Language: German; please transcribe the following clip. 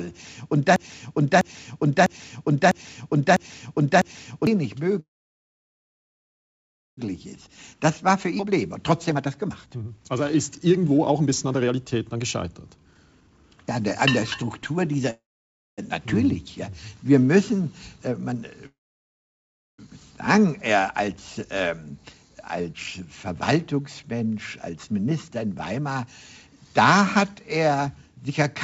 Und dass wenig möglich ist, das war für ihn Problem. Und trotzdem hat er es gemacht. Mhm. Also er ist irgendwo auch ein bisschen an der Realität dann gescheitert. An der, an der Struktur dieser, natürlich. Ja. Wir müssen, äh, man sagen, er als, ähm, als Verwaltungsmensch, als Minister in Weimar, da hat er sicher